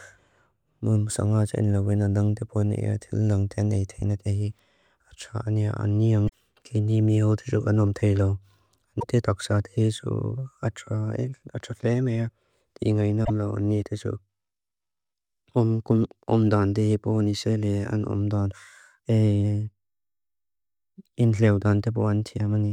Mun sanga txan lawena lang te puhi ea til lang ten ea tena tehi. Atsa ani a ani yungin tíni mío te xuk an om téi lawa. te daxa tehi xu atsa fea mea tíngai na om lawa ani te xu. Om dan tehi po nise le an om dan e in leo dan te po an tí áma ni